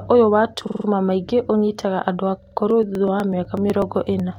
ũyũ wa tuma maingĩ ũnyitaga andũ akũrũ ( thutha wa mĩaka mĩrongo ĩna)